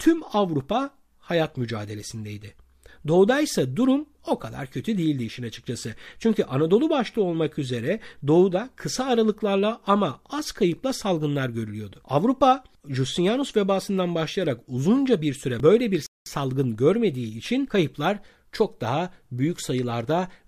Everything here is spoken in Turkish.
tüm Avrupa hayat mücadelesindeydi. Doğudaysa durum o kadar kötü değildi işin açıkçası. Çünkü Anadolu başta olmak üzere doğuda kısa aralıklarla ama az kayıpla salgınlar görülüyordu. Avrupa Justinianus vebasından başlayarak uzunca bir süre böyle bir salgın görmediği için kayıplar çok daha büyük sayılarda